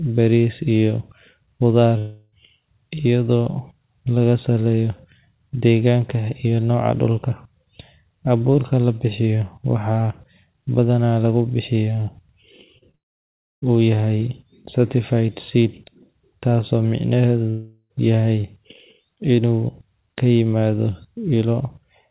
bariis iyo khudaar, iyadoo lagu saleeyo deegaanka iyo nooca dhulka. Abuurka la bixiyo waxaa badanaa lagu hubiyaa uu yahay certified seed, taasoo micnaheedu yahay inuu ka yimaado ilo